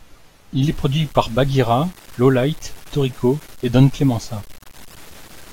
Il est produit par Baghira, Lowlight, Torrico et Don Clemensa.